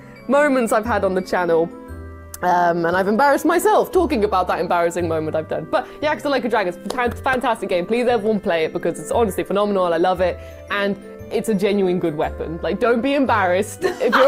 moments I've had on the channel. Um, and I've embarrassed myself talking about that embarrassing moment I've done. But yeah, because I Like a Dragon it's a fantastic game. Please everyone play it because it's honestly phenomenal. I love it. And it's a genuine good weapon. Like, don't be embarrassed. If you're